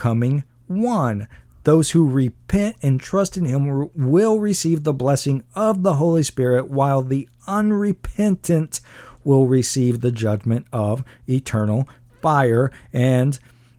coming one. Those who repent and trust in him will receive the blessing of the Holy Spirit, while the unrepentant will receive the judgment of eternal fire. And